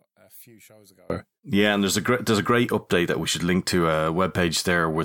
a few shows ago. Yeah, and there's a great there's a great update that we should link to a web page there with